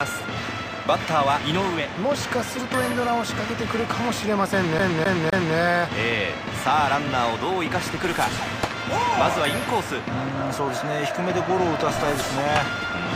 バッターは井上もしかするとエンドランを仕掛けてくるかもしれませんね、えー、さあランナーをどう生かしてくるかまずはインコースうんそうですね低めでゴロを打たせたいですね